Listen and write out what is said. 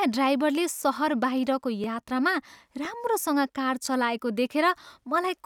ड्राइभरले सहरबाहिरको यात्रामा राम्रोसँग कार चलाएको देखेर मलाई